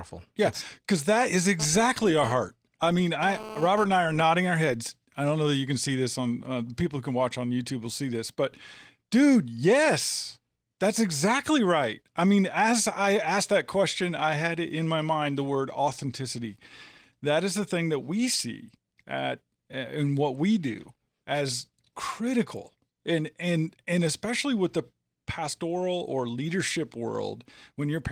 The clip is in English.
Powerful, yes, because that is exactly our heart. I mean, I Robert and I are nodding our heads. I don't know that you can see this on uh, people who can watch on YouTube will see this, but dude, yes, that's exactly right. I mean, as I asked that question, I had in my mind the word authenticity. That is the thing that we see at uh, in what we do as critical. And and and especially with the pastoral or leadership world, when you're